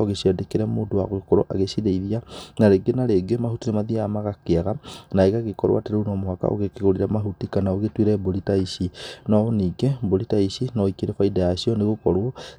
ũgĩciandĩkĩre mũndũ wa gũkorwo agĩcirĩithia, na rĩngĩ na rĩngi mahuti nĩ magĩthiaga magakĩaga na ĩgagĩkorwo atĩ rĩu no mũhaka ũgĩkĩgũre mahuti kana ũgĩtuĩre mbũri ta ici ,no ningĩ mbũri ta ici no ikĩrĩ baita yacio nĩgũkorwo